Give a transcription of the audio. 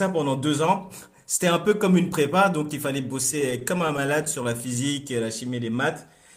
ça pendant deux ans. C'était un peu comme une prépa, donc il fallait bosser comme un malade sur la physique, la chimie, les maths.